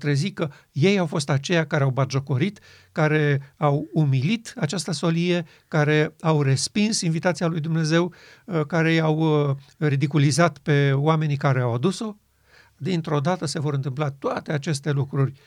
trezi că ei au fost aceia care au bagiocorit, care au umilit această solie, care au respins invitația lui Dumnezeu, uh, care i-au uh, ridiculizat pe oamenii care au adus-o. Dintr-o dată se vor întâmpla toate aceste lucruri